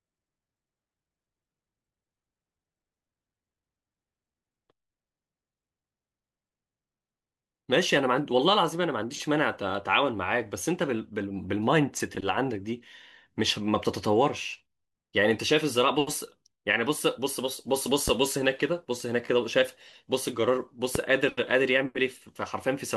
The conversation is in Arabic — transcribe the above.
ماشي انا ما عندي والله العظيم انا ما عنديش مانع أت- اتعاون معاك بس انت بال... بال... بالمايند سيت اللي عندك دي مش ما بتتطورش يعني انت شايف الزراعه بص يعني بص بص بص بص بص بص هناك كده بص هناك كده شايف بص الجرار بص قادر قادر يعمل ايه في في حرفيا في